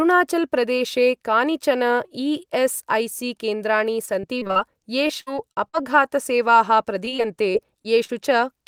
अरुणाचल् प्रदेशे कानिचन ई.एस्.ऐ.सी.केन्द्राणि सन्ति वा येषु अपघात सेवाः प्रदीयन्ते, येषु च